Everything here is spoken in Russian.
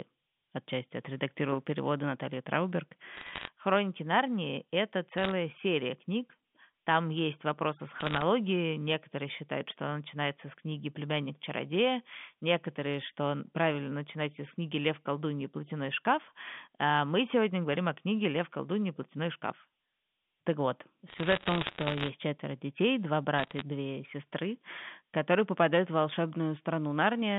отчасти отредактировала переводы Наталья Трауберг. «Хроники Нарнии» — это целая серия книг, там есть вопросы с хронологией. Некоторые считают, что она начинается с книги «Племянник чародея». Некоторые, что правильно начинается с книги «Лев, колдунья и платяной шкаф». А мы сегодня говорим о книге «Лев, колдунья и платяной шкаф». Так вот, сюжет в том, что есть четверо детей, два брата и две сестры, которые попадают в волшебную страну Нарния,